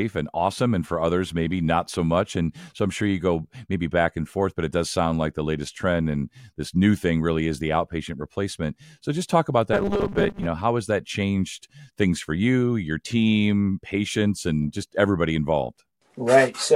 and awesome. And for others, maybe not so much. And so I'm sure you go maybe back and forth, but it does sound like the latest trend and this new thing really is the outpatient replacement. So just talk about that a little bit. You know, how has that changed things for you, your team, patients, and just everybody involved? Right.